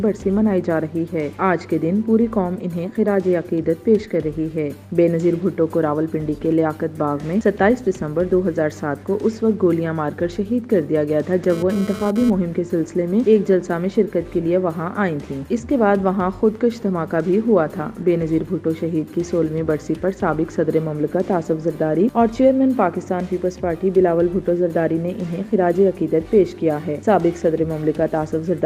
बरसी मनाई जा रही है आज के दिन पूरी कौम इन्हें खराज अकीदत पेश कर रही है बेनज़ीर भुट्टो को रावलपिंडी के लियाकत बाग में 27 दिसंबर 2007 को उस वक्त गोलियां मारकर शहीद कर दिया गया था जब वो इंतबी मुहिम के सिलसिले में एक जलसा में शिरकत के लिए वहाँ आई थी इसके बाद वहाँ खुदकश धमाका भी हुआ था बेनज़ीर भुट्टो शहीद की सोलहवीं बरसी आरोप सबक सदर ममलकत आसफ जरदारी और chairman Pakistan Peoples Party Bilawal Bhutto Zardari ने इन्हें खराज खराज अकीदत पेश किया है सबक सदर ममलिकत आसफ जरदारी